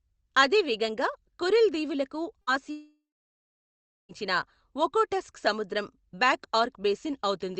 అదే విధంగా కురిల్ దీవులకు ఆసియా విస్తరించిన ఒఖోటస్క్ సముద్రం బ్యాక్ ఆర్క్ బేసిన్ అవుతుంది.